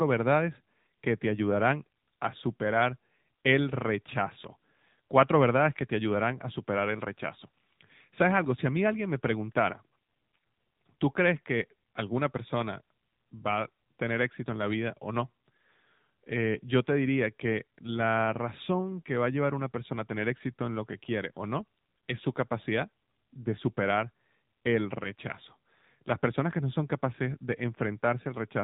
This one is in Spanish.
verdades que te ayudarán a superar el rechazo. Cuatro verdades que te ayudarán a superar el rechazo. ¿Sabes algo? Si a mí alguien me preguntara, ¿tú crees que alguna persona va a tener éxito en la vida o no? Eh, yo te diría que la razón que va a llevar a una persona a tener éxito en lo que quiere o no es su capacidad de superar el rechazo. Las personas que no son capaces de enfrentarse al rechazo